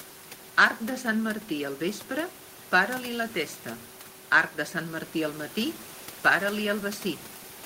Arc de Sant Martí al vespre, para-li la testa; arc de Sant Martí al matí, para-li el bací.